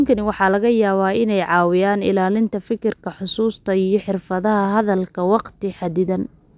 waxa laga yaabaa inay caawiyaan ilaalinta fikirka, xusuusta, iyo xirfadaha hadalka wakhti xaddidan.